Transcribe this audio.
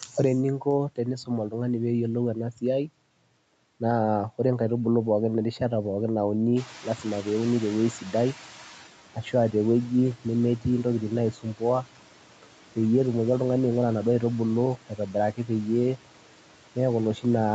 Ore eninko teniisum oltung'ani peyiolou enasiai, naa ore inkaitubulu pookin erishata pookin nauni, lasima peuni tewoi sidai, ashua tewueji nemetii ntokiting nai sumbua, peyie etumoki oltung'ani aing'ura naduo aitubulu aitobiraki peyie, meeku noshi naar